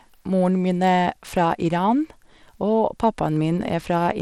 Moren min er fra Iran, og pappaen min er fra